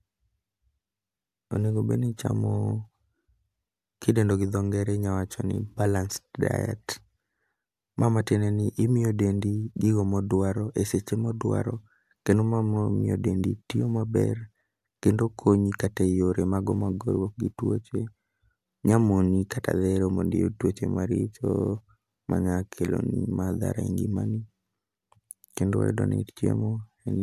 onego bedni ichamo kidendo gi dho ngere idendo ni balanced diet. Ma matiende ni imiyo dendi gigo modwro e seche modwaro, kendo ma miyo dendi tiyo maber kendo konyi e yore mago mag goruok gi tuoche. Nya moni kata dhero mondiyud tuoche maricho manya keloni madhara e ngima ni. Kendo wayudo ni chiemo en